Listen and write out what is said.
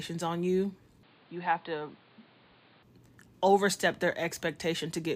on you, you have to overstep their expectation to get